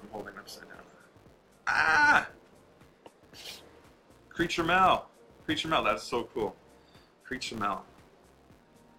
I'm holding it upside down. Ah! Creature Mel. Creature Mel, that's so cool. Creature Mel.